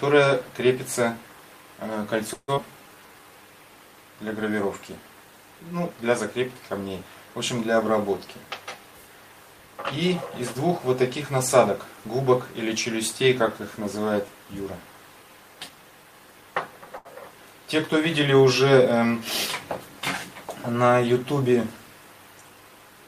которое крепится э, кольцо для гравировки, ну, для закрепки камней, в общем, для обработки. И из двух вот таких насадок, губок или челюстей, как их называет Юра. Те, кто видели уже эм, на ютубе